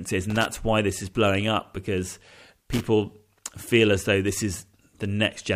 is. And that's why this is blowing up because people feel as though this is the next